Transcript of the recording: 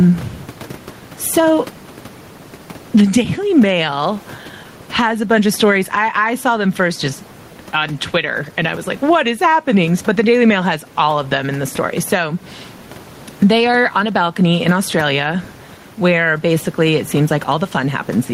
so the Daily Mail has a bunch of stories. I, I saw them first just on Twitter and I was like, what is happening? But the Daily Mail has all of them in the story. So they are on a balcony in Australia where basically it seems like all the fun happens